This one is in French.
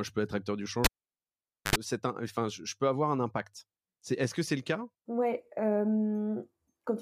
je peux être acteur du changement, enfin, je, peux avoir un impact. Est-ce que c'est le cas Ouais quand tu